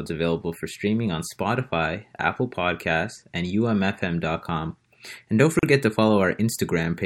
available for streaming on Spotify, Apple Podcasts, and umfm.com. And don't forget to follow our Instagram